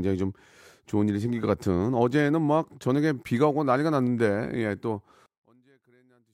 굉장히 좀 좋은 일이 생길 것 같은. 어제는 막 저녁에 비가 오고 난리가 났는데, 예, 또 언제 그랬냐는